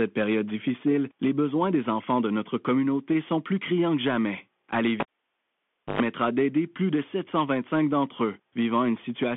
cette période difficile, les besoins des enfants de notre communauté sont plus criants que jamais. À Lévis, permettra d'aider plus de 725 d'entre eux vivant une situation